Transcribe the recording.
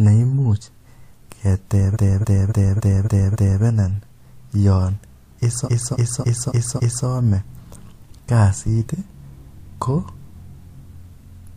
neimuch ketebeniin yoon isome kasiti ko